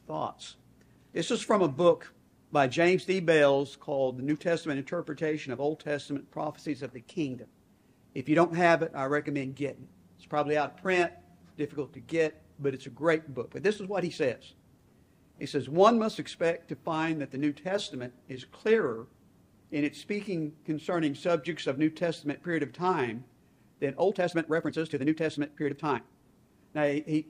thoughts. This is from a book by James D. Bales called The New Testament Interpretation of Old Testament Prophecies of the Kingdom. If you don't have it, I recommend getting it. It's probably out of print, difficult to get, but it's a great book. But this is what he says. He says, one must expect to find that the New Testament is clearer in its speaking concerning subjects of New Testament period of time than Old Testament references to the New Testament period of time. Now, he,